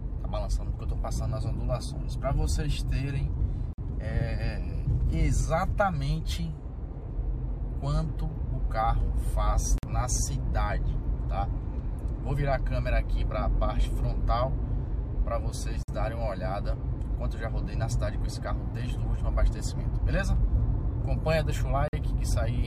tá balançando porque eu tô passando as ondulações, para vocês terem é, exatamente quanto o carro faz na cidade, tá? Vou virar a câmera aqui para a parte frontal para vocês darem uma olhada quanto eu já rodei na cidade com esse carro desde o último abastecimento, beleza? Acompanha, deixa o like, que isso aí